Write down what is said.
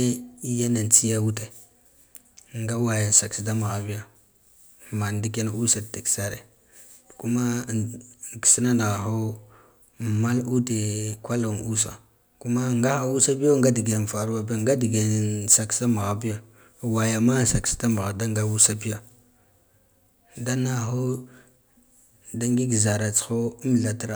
yene tsiya ude nga waya sakda mugha biya manndiken usa dak sare kuma an kissna nighaho mal ude kal in usa kan kuma ngahan usabiyo nga degen faruwabi nga degen sak da nugha biya wayama an sak da mugha da nga usa biya da nmaho da ngig zara tsiho an thataraha